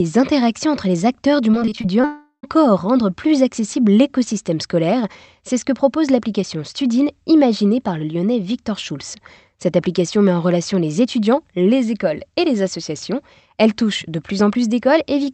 les interactions entre les acteurs du monde étudiant encore rendre plus accessible l'écosystème scolaire. C'est ce que propose l'application Studine, imaginée par le lyonnais Victor Schulz. Cette application met en relation les étudiants, les écoles et les associations. Elle touche de plus en plus d'écoles et